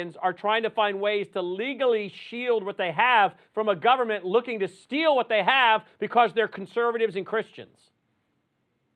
are trying to find ways to legally shield what they have from a government looking to steal what they have because they're conservatives and Christians.